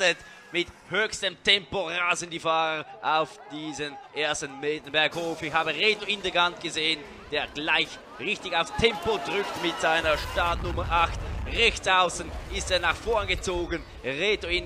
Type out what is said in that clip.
Mit höchstem Tempo rasen die Fahrer auf diesen ersten Meterberghof. Ich habe Reto Indegant gesehen, der gleich richtig aufs Tempo drückt mit seiner Startnummer 8. Rechts außen ist er nach vorn gezogen. Reto